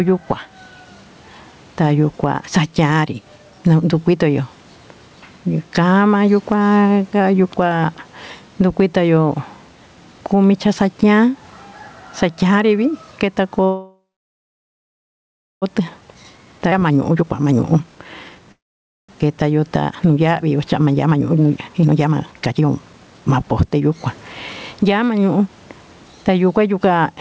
yuu kuá tayuu kuá xañanrí nanduvito yo'o nii kama'a yuu kuá kayuu kuá no'o kitá yo'ó komi xachayá xachanri mii ké xakote yamaniuyu kuan ñamañuu ketayota nuu yavii, chama yama ñuu inoyama kayuión ma'a poxee yuu koá yamañuu kayuu kua yuka'a